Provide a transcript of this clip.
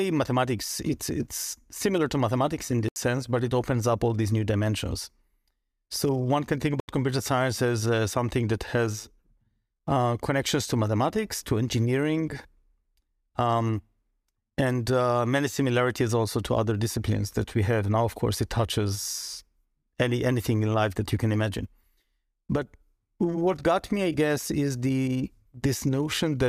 mathematics it's it's similar to mathematics in this sense, but it opens up all these new dimensions. So one can think about computer science as uh, something that has uh, connections to mathematics, to engineering, um, and uh, many similarities also to other disciplines that we have now. Of course, it touches any anything in life that you can imagine. But what got me, I guess, is the this notion